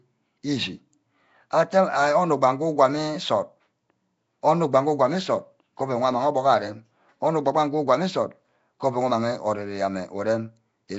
eshi atte. onor ugbaga ugwami ke nsort. onor ugbage ugwami nsort nge oven wor amang obuck ayo arem. onor ugbage ugwam nsort ke oven umage orí-ori ama urem nni